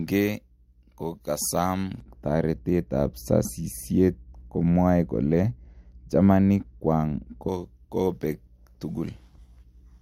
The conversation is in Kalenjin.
kokasam taretet ap sasisiet komwae kole jamanik kwang ko kopek tugul